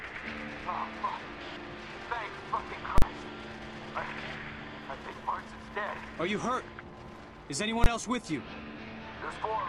Oh, fuck. Thank fucking Christ dead. Are you hurt? Is anyone else with you? There's four of